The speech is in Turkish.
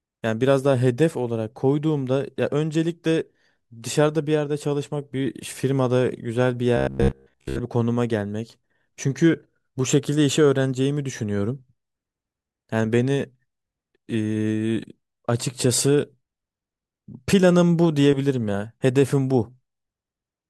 Yani biraz daha hedef olarak koyduğumda ya öncelikle dışarıda bir yerde çalışmak, bir firmada güzel bir yerde, güzel bir konuma gelmek. Çünkü bu şekilde işi öğreneceğimi düşünüyorum. Yani beni eee, açıkçası planım bu diyebilirim ya. Hedefim bu.